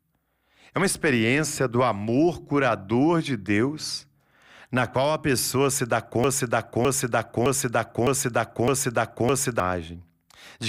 É uma experiência do amor curador de Deus, na qual a pessoa se dá conta autoimagem, de